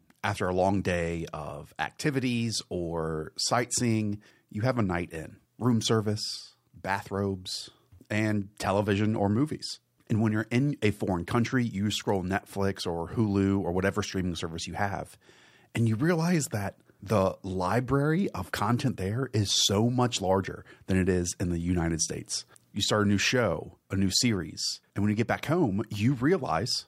after a long day of activities or sightseeing? You have a night in, room service, bathrobes, and television or movies. And when you're in a foreign country, you scroll Netflix or Hulu or whatever streaming service you have, and you realize that the library of content there is so much larger than it is in the United States. You start a new show, a new series, and when you get back home, you realize